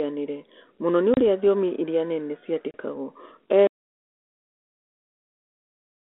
mũhianĩre, mũno nĩ ũrĩa thiomi iria nene ciandĩkagwo